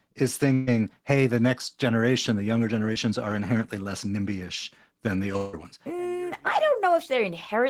is thinking, hey, the next generation, the younger generations are inherently less NIMByish than the older ones. Mm, I don't know if they're inherently